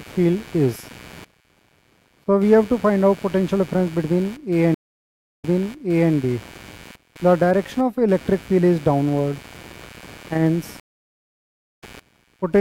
field is. So we have to find out potential difference between A and B. The direction of electric field is downward. Hence,